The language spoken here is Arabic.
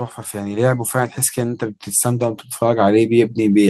تحفه في- يعني لعبه فعلا تحس كده ان انت بتستمتع وانت بتتفرج عليه بيبني بي يعني